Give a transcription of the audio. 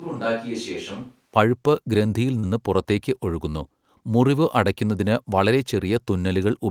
മുറിവുണ്ടാക്കിയ ശേഷം, പഴുപ്പ് ഗ്രന്ഥിയിൽ നിന്ന് പുറത്തേക്ക് ഒഴുകുന്നു, മുറിവ് അടയ്ക്കുന്നതിന് വളരെ ചെറിയ തുന്നലുകൾ